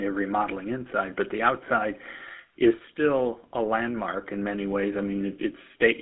of remodeling inside, but the outside is still a landmark in many ways. I mean, it, it's state,